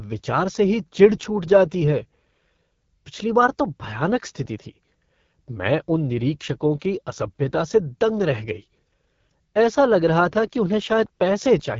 विचार से ही चिढ़ छूट जाती है। पिछली बार तो भयानक स्थिति थी। मैं उन निरीक्षकों की असभ्यता से दंग रह गई। ऐसा लग रहा था कि उन्हें शायद पैसे चाहिए